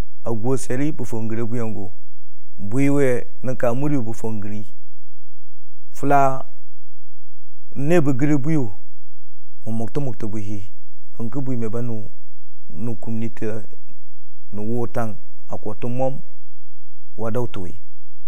gʊwa swire bə faʊ gərii ə bwiyənggʊ bwiwi nəng ka muriyʊwe bə fəʊ gərii. Fʊlənebə gərii ə bwiyʊ mən mugtə-mungtə bwihi, bərki bwime bə nʊ rə kʊmnitə rəwʊtən ə kootə mwam wa dəʊtəng wi,